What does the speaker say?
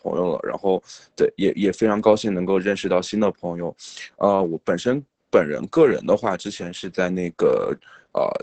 朋友了。然后对，也也非常高兴能够认识到新的朋友。呃，我本身本人个人的话，之前是在那个呃。